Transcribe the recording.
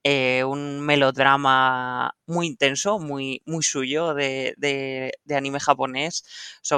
Eh, un melodrama muy intenso, muy, muy suyo de, anime japonés sobre